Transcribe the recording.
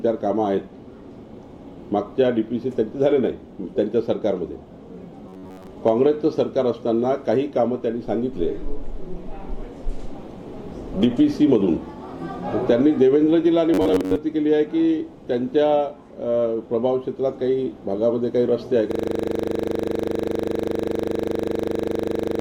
चार काम है मगर डीपीसी नहीं सरकार मधे काँग्रेसचं सरकार असताना काही कामं त्यांनी सांगितले डी पी सीमधून त्यांनी देवेंद्रजीला आणि मला विनंती केली आहे की त्यांच्या प्रभाव क्षेत्रात काही भागामध्ये काही रस्ते आहे काही